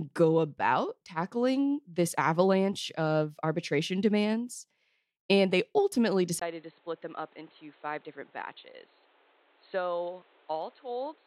go about tackling this avalanche of arbitration demands. And they ultimately decided to split them up into five different batches. So, all told,